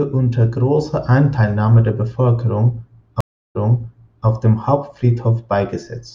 unter großer Anteilnahme der Bevölkerung auf dem Hauptfriedhof beigesetzt.